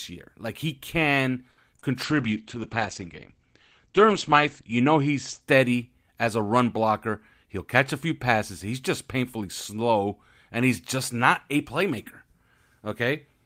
year. Like he can contribute to the passing game. Durham Smythe, you know he's steady as a run blocker. He'll catch a few passes. He's just painfully slow and he's just not a playmaker. Okay?